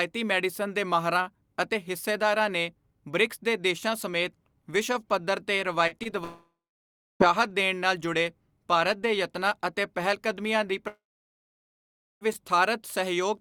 medicine ਦੇ ਮਾਹਰਾਂ ਅਤੇ ਹਿੱਸੇਦਾਰਾਂ ਨੇ ਬ੍ਰਿਕਸ ਦੇ ਦੇਸ਼ਾਂ ਸਮੇਤ ਵਿਸ਼ਵ ਪੱਧਰ ਤੇ ਰਵਾਇਤੀ ਦਵਾਈ ਉਤਸ਼ਾਹਤ ਦੇਣ ਨਾਲ ਜੁੜੇ ਭਾਰਤ ਦੇ ਯਤਨਾਂ ਅਤੇ ਪਹਿਲਕਦਮੀਆਂ ਦੀ ਵਿਸਥਾਰਤ ਸਹਿਯੋਗ